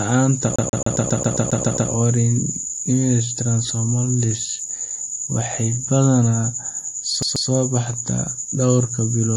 La'aanta Ornithine transcarbamylase (OTC) waxay badanaa soo baxdaa dhowrka maalmood